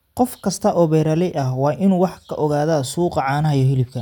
Qof kasta oo beeraley ah waa inuu wax ka ogaadaa suuqa caanaha iyo hilibka.